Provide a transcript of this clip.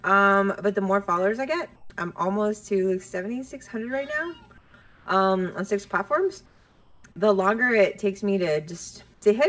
Um, but the more followers I get, I'm almost to like 7,600 right now um, on six platforms. The longer it takes me to just say